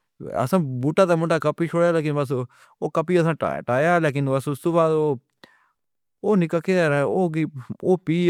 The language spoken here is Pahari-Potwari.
ہے ۔ بوٹا تھا مڈا کپی تھا لیکن وہ کپی ٹایا لیکن وہ سب کچھ ہوا ہے وہ نہیں کہہ رہا ہو گی وہ پی